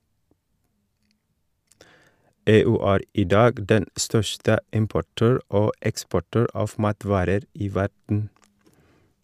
EU er i dag den største importør og eksportør av matvarer i verden.